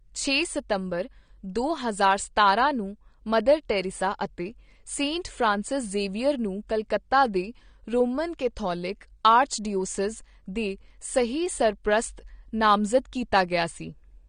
ਛੇ ਸਤੰਬਰ ਦੋ ਹਜ਼ਾਰ ਸਤਾਰਾਂ ਨੂੰ, ਮਾਂ ਟੈਰੇਸਾ ਅਤੇ ਸੇਂਟ ਫਰਾਂਸਿਸ ਜ਼ੇਵੀਅਰ ਨੂੰ ਕਲਕੱਤਾ ਦੇ ਰੋਮਨ ਕੈਥੋਲਿਕ ਆਰਚਡੀਓਸੀਜ਼ ਦੇ ਸਹਿ ਸਰਪ੍ਰਸਤ ਨਾਮਜ਼ਦ ਕੀਤਾ ਗਿਆ ਸੀ।